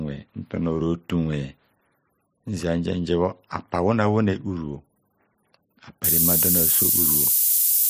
unwe nta onor oro te unwe nzia njenje bho apa awunewune uru, apa reme adon aso uru,